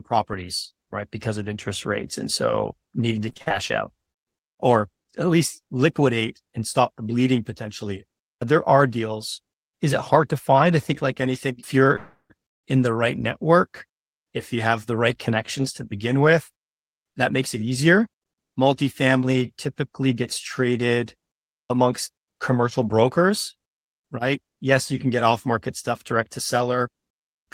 properties, right, because of interest rates. And so needing to cash out or at least liquidate and stop the bleeding potentially. There are deals. Is it hard to find? I think, like anything, if you're in the right network, if you have the right connections to begin with, that makes it easier. Multifamily typically gets traded amongst commercial brokers, right? yes, you can get off market stuff direct to seller,